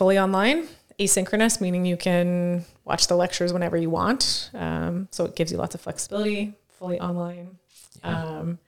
fully online, asynchronous, meaning you can watch the lectures whenever you want. Um, so it gives you lots of flexibility, fully online. Yeah. Um,